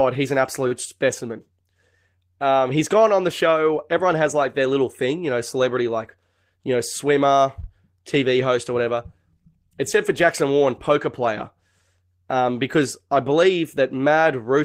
he's an absolute specimen. Um, he's gone on the show. Everyone has like their little thing, you know, celebrity, like, you know, swimmer, TV host, or whatever, except for Jackson Warne, poker player. Um, because I believe that Mad Router